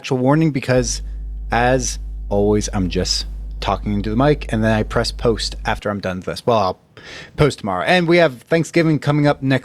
warning because, as always, I'm just talking into the mic, and then I press post after I'm done with this. Well, I'll post tomorrow, and we have Thanksgiving coming up next